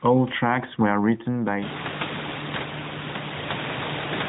All tracks were written by Ian Crause, Paul Wilmott, and Rob